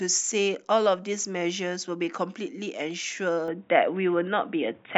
to say all of these measures will be completely ensure that we will not be attacked